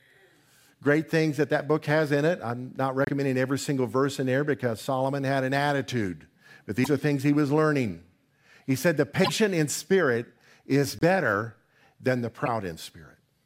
great things that that book has in it, I'm not recommending every single verse in there because Solomon had an attitude, but these are things he was learning. He said, The patient in spirit is better than the proud in spirit.